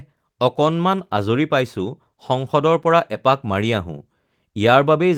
অকণমান আজৰি পাইছোঁ সংসদৰ পৰা এপাক মাৰি আহোঁ, ইয়াৰ বাবেই